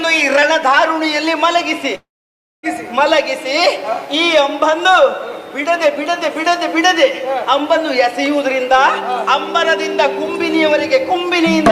ಈ ರಣಧಾರುಣಿಯಲ್ಲಿ ಮಲಗಿಸಿ ಮಲಗಿಸಿ ಮಲಗಿಸಿ ಈ ಅಂಬನ್ನು ಬಿಡದೆ ಬಿಡದೆ ಬಿಡದೆ ಬಿಡದೆ ಅಂಬನ್ನು ಎಸೆಯುವುದರಿಂದ ಅಂಬರದಿಂದ ಕುಂಬಿನಿಯವರಿಗೆ ಕುಂಬಿನಿಯಿಂದ